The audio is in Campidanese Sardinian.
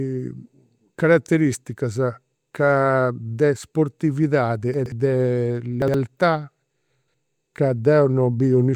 carateristicas ca de sportividadi e de lealtà ca deu non biu in